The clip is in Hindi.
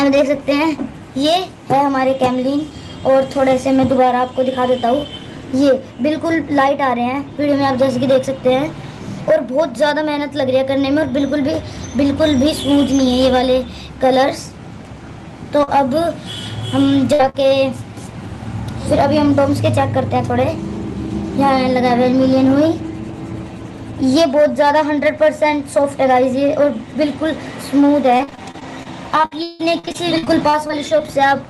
हम देख सकते हैं ये है हमारे कैमलिन और थोड़े से मैं दोबारा आपको दिखा देता हूँ ये बिल्कुल लाइट आ रहे हैं वीडियो में आप जैसे कि देख सकते हैं और बहुत ज़्यादा मेहनत लग रही है करने में और बिल्कुल भी बिल्कुल भी सूझ नहीं है ये वाले कलर्स तो अब हम जाके फिर अभी हम डोम्स के चेक करते हैं थोड़े यहाँ लगा हुआ मिलियन हुई ये बहुत ज़्यादा हंड्रेड परसेंट सॉफ्ट है ये और बिल्कुल स्मूथ है आप ये अपने किसी बिल्कुल पास वाली शॉप से आप